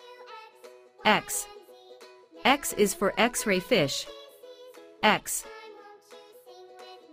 X. X is for X-ray fish. X.